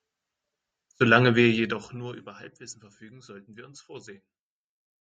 Solange wir jedoch nur über Halbwissen verfügen, sollten wir uns vorsehen.